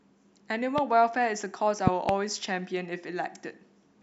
animal welfare is a cause I will always champion if elected